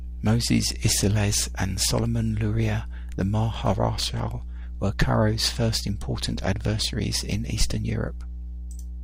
Moses Isserles and Solomon Luria-the Maharshal, were Karo's first important adversaries in Eastern Europe.